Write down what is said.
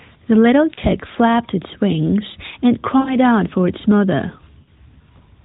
The little chick flapped its wings and cried out for its mother.